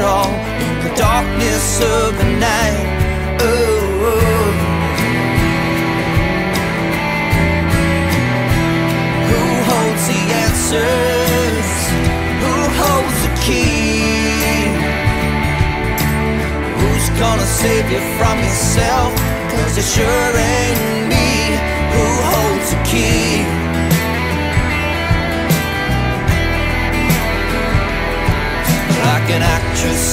all In the darkness of the night gonna save you from yourself Cause it sure ain't me who holds the key Like an actress